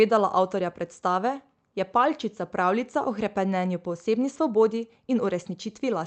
povedala avtorja predstave, je Palčica pravljica o hrepenenju po osebni svobodi in uresničitvi